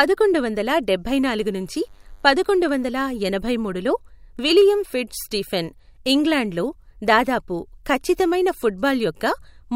పదకొండువందల డబ్భైనాలుగు నుంచి పదకొండువందల ఎనభైమూడు లో విలియం ఫిట్జ్ స్టీఫెన్ ఇంగ్లాండ్లో దాదాపు ఖచ్చితమైన ఫుట్బాల్ యొక్క